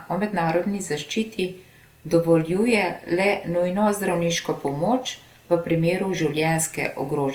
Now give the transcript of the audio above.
o mednarodni zaščiti dovoljuje le nujno zdravniško pomoč v primeru življenjske